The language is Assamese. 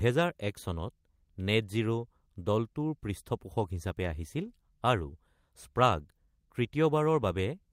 ২০০১ চনত নেটজিৰ’ দলটোৰ পৃষ্ঠপোষক হিচাপে আহিছিল আৰু স্প্ৰাগ তৃতীয়বাৰৰ বাবে